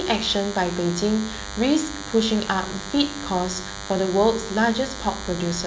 action by Beijing risk pushing up feed cost for the world's largest pork producer